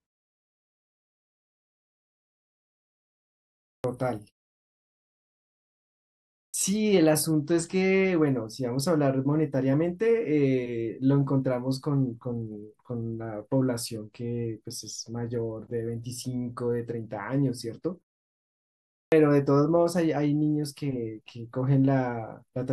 Total. Sí, el asunto es que, bueno, si vamos a hablar monetariamente, eh, lo encontramos con, con, con la población que pues, es mayor de 25, de 30 años, ¿cierto? Pero de todos modos hay, hay niños que, que cogen la, la